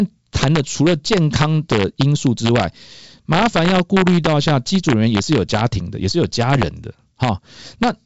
在谈的，除了健康的因素之外，麻烦要顾虑到一下机组人员也是有家庭的，也是有家人的，哈。那